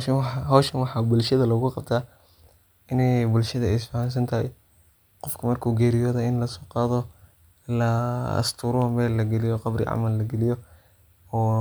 xowshan waxa bulshidhi lowqabti ini bulshadha isfahansantahy qofka marku geriyodha ina lasoqadhao la asturo mel lagiliyo qabri camal lagiliyo oo